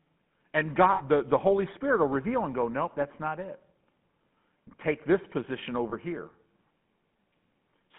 And God the, the Holy Spirit will reveal and go, "Nope, that's not it. Take this position over here."